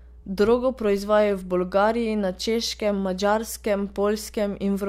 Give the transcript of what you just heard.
Drogo proizvajajo v Bolgariji, na Češkem, Madžarskem, Poljskem in v